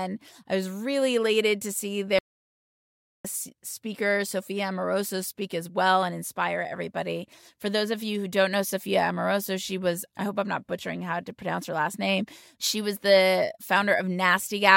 I was really elated to see their guest speaker Sophia Amoruso speak as well and inspire everybody. For those of you who don't know Sophia Amoruso, she was I hope I'm not butchering how to pronounce her last name. She was the founder of Nasty Gal,